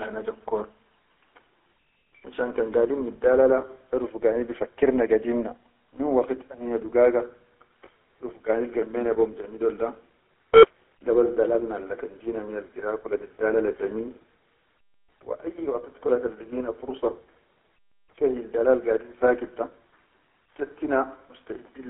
hana jokkar, finshan kan gadin niddalala be rufugani bi fakkir na gadir na min waqit anina dugaga rufugani gammena jami be hum dol da da bas dalal na kan ji na minal gira nadalalo jami wa ayyi waqit kula kan legi na fursa hil dalal gadin sakit chattina mu taqid.